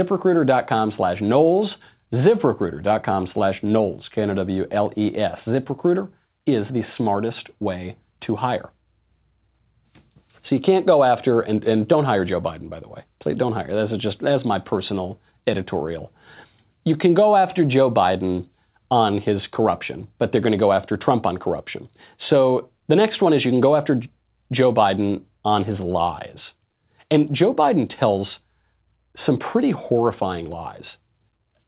ZipRecruiter ZipRecruiter.com slash Knowles. ZipRecruiter.com slash Knowles, K N O W L E S. ZipRecruiter is the smartest way to hire. So you can't go after, and, and don't hire Joe Biden, by the way. Please don't hire. That's just, that's my personal editorial. You can go after Joe Biden on his corruption, but they're going to go after Trump on corruption. So the next one is you can go after Joe Biden on his lies. And Joe Biden tells some pretty horrifying lies.